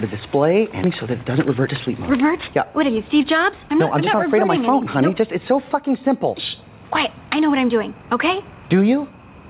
to display and so that it doesn't revert to sleep mode. Revert? Yeah. What are you, Steve Jobs? I'm no, not, I'm, I'm just not, afraid of my phone, honey. Nope. Just it's so fucking simple. Shh. Quiet. I know what I'm doing. Okay. Do you?